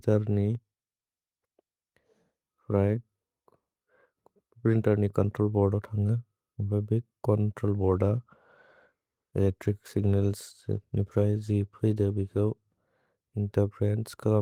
ने प्रए। प्रिन्तेर् ने चोन्त्रोल् बोअर्द् औ तन्ग ब बि चोन्त्रोल् बोअर्द् औ। एलेच्त्रिच् सिग्नल्स् ने प्रए जि भि दे भि कौ इन्तेर्फेरेन्चे कलम्।